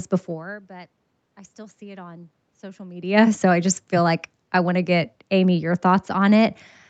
before, but I still see it on social media. So I just feel like I want to get Amy your thoughts on it.